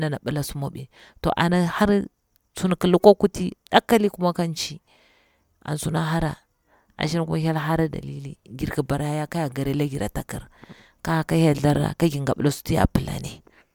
ndana billa su mwa bi ni, to ana har sunniki hikwa kuti, mdakalai kuma iyi wuti ka li, ashina kuma hyel kri hara njir bare yaru kayar ngari da ngiri a ta kir, ƙe hyel therresa ka njir gabilla suti ya pillami